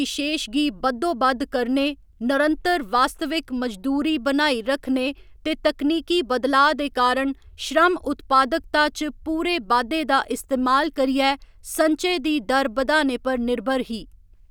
अधिशेश गी बद्धोबद्ध करने, नरंतर वास्तविक मजदूरी बनाई रक्खने ते तकनीकी बदलाऽ दे कारण श्रम उत्पादकता च पूरे बाद्धे दा इस्तेमाल करियै संचय दी दर बधाने पर निर्भर ही।